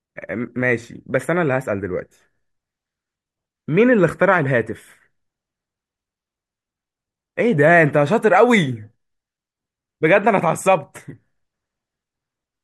م- ماشي بس انا اللي هسال دلوقتي مين اللي اخترع الهاتف ايه ده انت شاطر قوي بجد انا اتعصبت